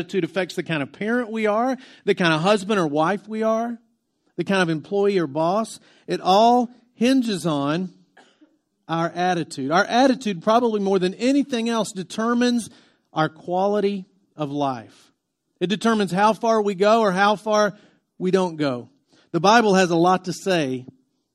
attitude affects the kind of parent we are, the kind of husband or wife we are, the kind of employee or boss. It all hinges on our attitude. Our attitude, probably more than anything else, determines our quality of life. It determines how far we go or how far we don't go. The Bible has a lot to say